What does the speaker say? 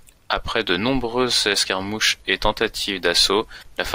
Après de nombreuses escarmouches et tentatives d'assaut la